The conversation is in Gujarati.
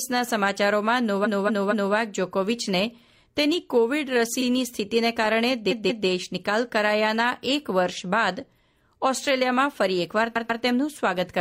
સમાચારોમાં નોવાક જોકોવિચને તેની કોવિડ રસીની સ્થિતિને કારણે દેશ નિકાલ કરાયાના એક વર્ષ બાદ ઓસ્ટ્રેલિયામાં ફરી એકવાર તેમનું સ્વાગત